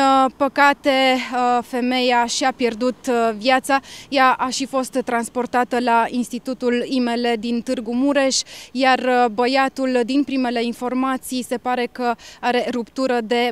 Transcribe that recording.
uh, păcate, uh, femeia și-a pierdut viața. Ea a și fost transportată la Institutul IMELE din Târgu Mureș, iar băiatul, din primele informații, se pare că are ruptură de